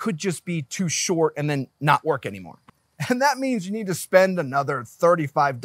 could just be too short and then not work anymore. And that means you need to spend another $35